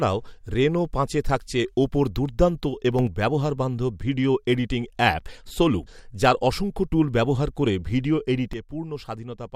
Reno পাঁচে থাকছে ওপোর দুর্দান্ত এবং ব্যবহারবান্ধব ভিডিও এডিটিং অ্যাপ ‘সোলুপ’, যার অসংখ্য টুল ব্যবহার করে ভিডিও এডিটে পূর্ণ স্বাধীনতা